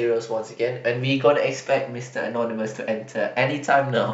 materials once again and we gonna expect Mister Anonymous to enter anytime now